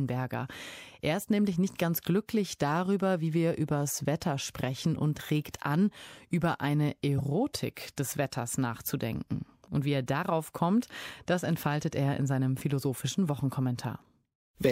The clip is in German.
Eilenberger. Er ist nämlich nicht ganz glücklich darüber, wie wir übers Wetter sprechen und regt an, über eine Erotik des Wetters nachzudenken. Und wie er darauf kommt, das entfaltet er in seinem philosophischen Wochenkommentar.